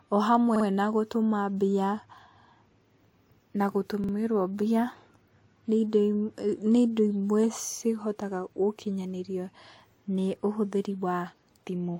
o hamwe na gũtũma mbia, na gũtũmĩrwo mbia, nĩ indo imwe cihotaga gũkinyanĩrio nĩ ũhũthĩri wa thimũ.